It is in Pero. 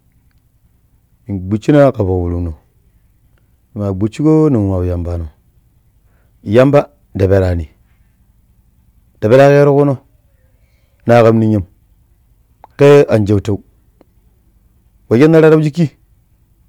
nin gbusina̱ ƙa foƙ furumno nima gbushuko ning waabu yambano̱ yamba, nda perani nda pera ƙeroƙuno nakan ninya̱m ƙe an shautau, we shine tatabu shiki